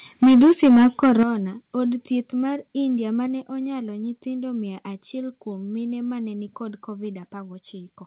Midhusi mag Corona:Od thieth mar India mane onyalo nyithindo mia achiel kuom mine mane nikod Covid-19